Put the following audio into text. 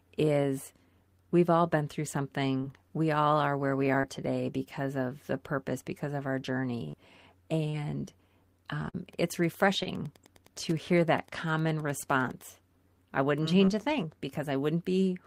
Is we've all been through something. We all are where we are today because of the purpose, because of our journey, and um, it's refreshing to hear that common response. I wouldn't mm-hmm. change a thing because I wouldn't be